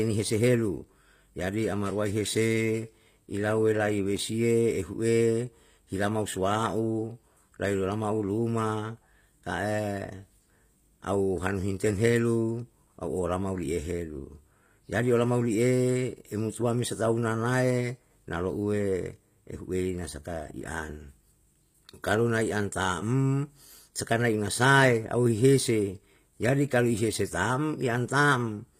husinese helu jadi amaruwai ilau welai lesiye ehue ilama usuwa'u, lai ulama uluma, ta'e au hanhinten helu, au olama uliye helu. Jadi olama uli'e, emutuwam mesa tau anane na louwe ehuwei na saka i an. Kalu nai an tam, sakai nai inga sae, au hi hese, jadi kalu hihese tam, i an tam,